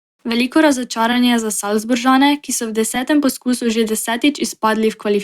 Veliko razočaranje za Salzburžane, ki so v desetem poskusu že desetič izpadli v